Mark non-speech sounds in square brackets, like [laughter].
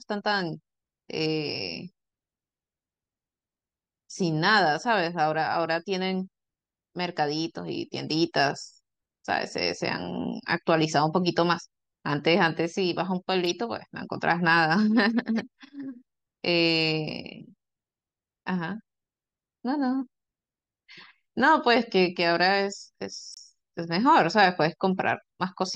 están tan, eh, sin nada, ¿sabes? Ahora, ahora tienen mercaditos y tienditas, ¿sabes? Se, se han actualizado un poquito más. Antes, antes si ibas a un pueblito, pues no encontrabas nada. [laughs] Eh, ajá, no, no. No, pues que, que ahora es, es, es mejor, ¿sabes? Puedes comprar más